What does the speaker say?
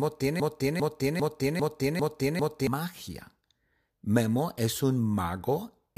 magia. Memo es un mago